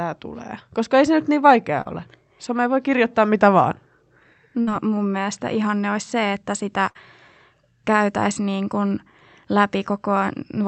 tämä tulee. Koska ei se nyt niin vaikea ole. Some voi kirjoittaa mitä vaan. No mun mielestä ihanne olisi se, että sitä käytäisiin niin kuin – läpi koko ajan,